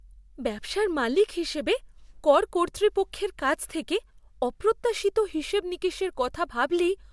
ব্যবসার মালিক হিসেবে, কর কর্তৃপক্ষের কাছ থেকে অপ্রত্যাশিত হিসেবনিকেশের কথা ভাবলেই